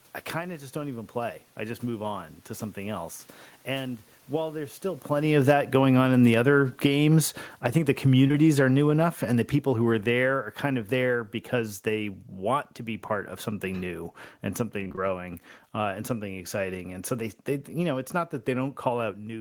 I kind of just don't even play. I just move on to something else. And while there's still plenty of that going on in the other games, I think the communities are new enough and the people who are there are kind of there because they want to be part of something new and something growing uh, and something exciting. And so they, they, you know, it's not that they don't call out noob